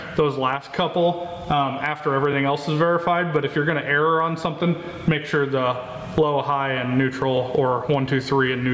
those last couple um, after everything else is verified. But if you're gonna error on something, make sure the low, high, and neutral, or one, two, three, and